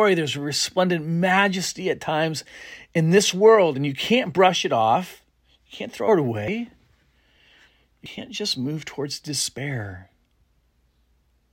There's resplendent majesty at times in this world, and you can't brush it off. You can't throw it away. You can't just move towards despair.